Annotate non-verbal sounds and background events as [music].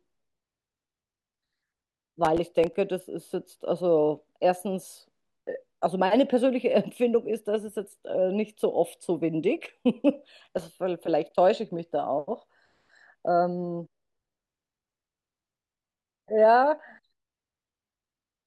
weil ich denke, das ist jetzt, also erstens, also meine persönliche [laughs] Empfindung ist, dass es jetzt äh, nicht so oft so windig. [laughs] Also vielleicht täusche ich mich da auch. Ähm, ja,